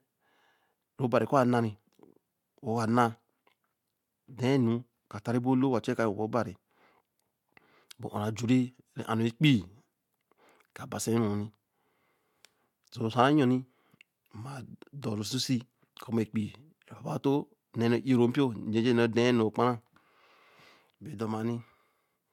ru obari kāa na re wo wa n̄na tann nu ka tare bo lo, wa chu e ka yo wen bo obari, bo hor ra ajure re a re epeii ka ba se ru n̄ni, So sa yo nini ma dorre sese ku ma epeii re ba tōo nne ru ē ōro npio JeJe n̄n̄e ru l ān nuru kpa ra be dor ma yen̄ni